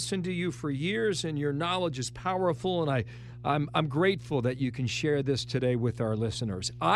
listened to you for years, and your knowledge is powerful, and I, I'm, I'm grateful that you can share this today with our listeners. I